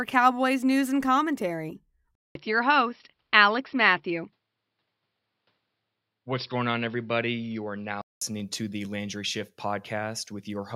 Cowboys news and commentary, with your host, Alex Matthew. What's going on, everybody? You are now listening to the Landry Shift podcast with your